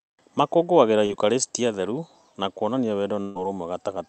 Makũũngũagĩra yukarĩstia theru na kuonania wendo na ũrũmwe gatagatĩ